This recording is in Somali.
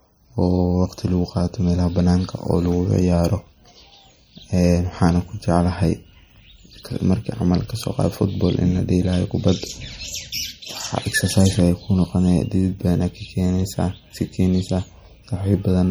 oo waqdi lagu Qatoh banaka lagu ceeyaroh ee waxan u jeeclathay marki cml so Qatoh banoon lagu deelayo kubathan exercise setha kunoqooni detheet bathan Aya kaheleysah iska geeneysah Qeebrat bathan